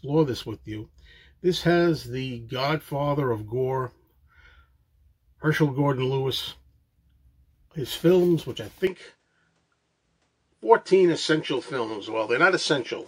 explore this with you. This has the godfather of gore, Herschell Gordon Lewis, his films, which I think 14 essential films. Well, they're not essential,